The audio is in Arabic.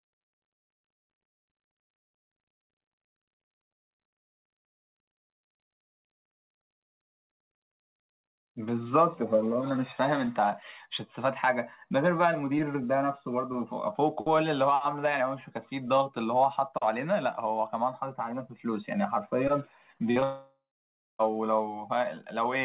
بالظبط فاللي هو انا مش فاهم انت مش هتستفاد حاجه ده غير بقى المدير ده نفسه برضه فوق فوق كل اللي هو عامله ده يعني هو مش مكفيه الضغط اللي هو حاطه علينا لا هو كمان حاطط علينا في فلوس يعني حرفيا بيخصم لو لو فا- لو